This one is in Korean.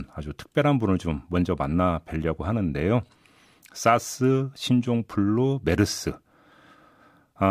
아주 특별한 분을 좀 먼저 만나 뵐려고 하는데요. 사스, 신종플루, 메르스, 어,